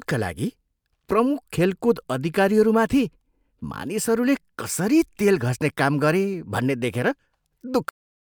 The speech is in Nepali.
लागि प्रमुख खेलकुद अधिकारीहरूमाथि मानिसहरूले कसरी तेल घस्ने काम गरे भन्ने देखेर दुःख